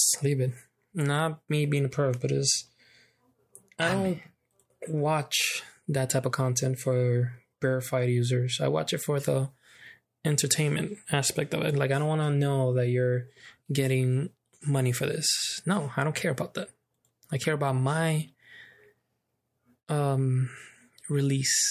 leave it. Not me being a perv, but is I don't watch that type of content for verified users. I watch it for the entertainment aspect of it. Like I don't want to know that you're getting money for this. No, I don't care about that. I care about my um release